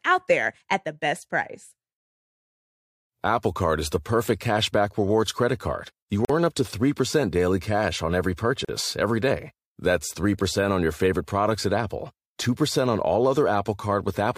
out there at the best price. Apple Card is the perfect cashback rewards credit card. You earn up to 3% daily cash on every purchase every day. That's 3% on your favorite products at Apple, 2% on all other Apple Card with Apple